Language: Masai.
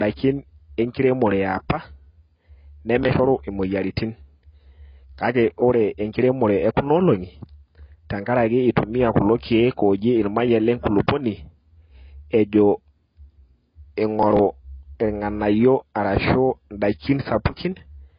idaiki enkiremore e apa, nemeshoru imoyiaritin. Kake ore enkiremore ekunoolong'i, tenkaraki eitumia kulo keek oji ilmayian le nkulukuoni, ejo eing'oru irng'anayio arashu idaikin sapukin